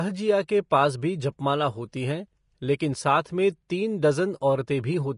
सहजिया के पास भी जप माला होती हैं लेकिन साथ में तीन डज़न औरते भी होती